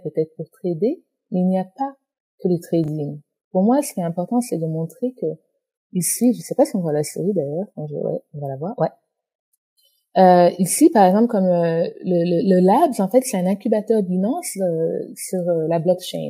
peut-être pour trader, mais il n'y a pas que le trading. Pour moi, ce qui est important, c'est de montrer que ici, je ne sais pas si on voit la souris d'ailleurs, on va la voir, ouais, euh, ici, par exemple, comme euh, le, le, Labs, en fait, c'est un incubateur Binance euh, sur euh, la blockchain.